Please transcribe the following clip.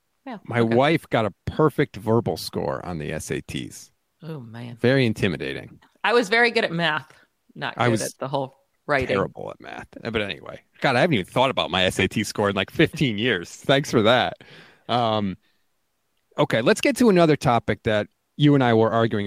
Yeah, my okay. wife got a perfect verbal score on the SATs. Oh man, very intimidating. I was very good at math. Not good I was at the whole writing. Terrible at math, eh, but anyway, God, I haven't even thought about my SAT score in like 15 years. Thanks for that. Um, okay, let's get to another topic that you and I were arguing